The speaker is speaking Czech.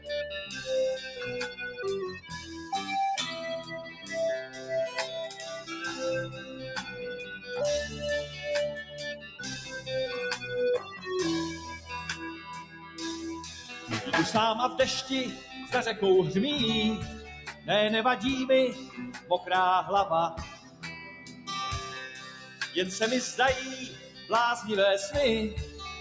sám a v dešti za řekou hřmí. Ne, nevadí mi mokrá hlava. Jen se mi zdají bláznivé sny,